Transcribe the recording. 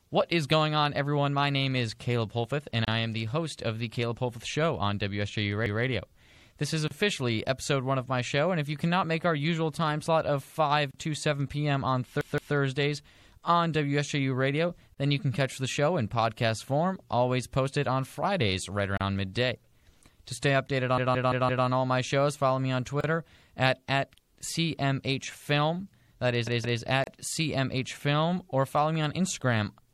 What is going on, everyone? My name is Caleb Holfoth, and I am the host of The Caleb Holfoth Show on WSJU Radio. This is officially episode one of my show, and if you cannot make our usual time slot of 5 to 7 p.m. on Thursdays on WSJU Radio, then you can catch the show in podcast form, always posted on Fridays right around midday. To stay updated on all my shows, follow me on Twitter at, at CMHFilm, that is at CMHFilm, or follow me on Instagram